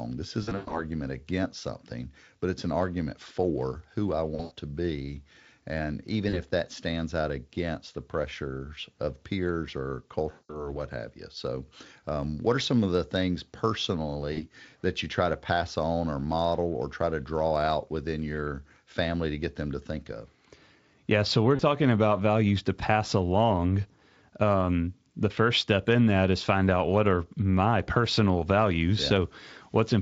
This isn't an argument against something, but it's an argument for who I want to be. And even if that stands out against the pressures of peers or culture what have you. So, um, what are some of the things personally that you try to pass on or model or try to draw out within your family to get them to think of? Yeah, so we're talking about values to pass along. Um, the first step in that is find out what are my personal values. Yeah. So, what's